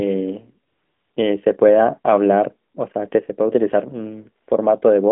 que eh, se pueda hablar, o sea, que se pueda utilizar un formato de